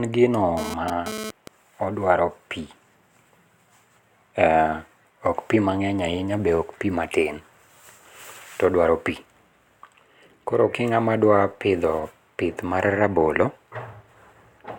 gino ma odwaro pi . Ok pi mang'eny ahinya be ok pi matin. To odwaro pi. Koro king'ama dwa pidho pith mar rabolo,